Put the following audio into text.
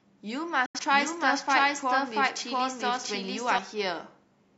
you must try stir fried prawn with chili sauce when you are here